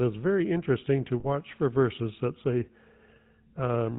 it's very interesting to watch for verses that say, um,